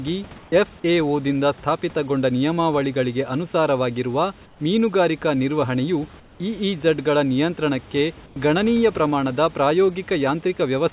F A ದಿಂದ ಸ್ಥಾಪಿತಗೊಂಡ ನಿಯಮಾವಳಿಗಳಿಗೆ ಅನುಸಾರವಾಗಿರುವ ಮೀನುಗಾರಿಕಾ ನಿರ್ವಹಣೆಯು ಇಇಜಡ್ ಗಳ ನಿಯಂತ್ರಣಕ್ಕೆ ಗಣನೀಯ ಪ್ರಮಾಣದ ಪ್ರಾಯೋಗಿಕ ಯಾಂತ್ರಿಕ